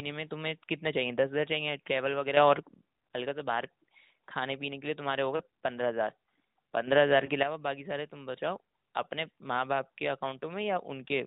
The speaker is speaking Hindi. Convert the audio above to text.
में तुम्हें कितना चाहिए दस हजार चाहिए ट्रैवल वगैरह और हल्का सा बाहर खाने पीने के लिए तुम्हारे हो गए पंद्रह हजार पंद्रह हजार के अलावा बाकी सारे तुम बचाओ अपने माँ बाप के अकाउंटों में या उनके